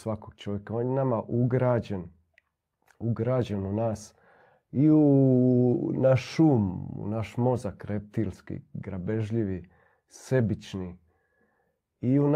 svakog čovjeka. On je nama ugrađen, ugrađen u nas i u naš šum, u naš mozak reptilski, grabežljivi, sebični, i u